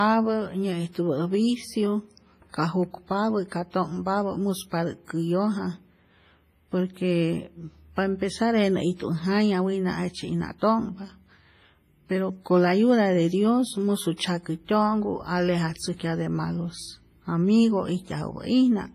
nyä'ijtupä vicio, ka jukpapä, ka to'nhpapä muspatä'k käyoja, por que pa empezar jenä ijtu äj jaya, wina jejtzye'ijna to'nhpa pero con la ayuda de dios musu tzyakä tyo'nhku, alejatzäjkyaj de malos amigo ijtyajupä'ijna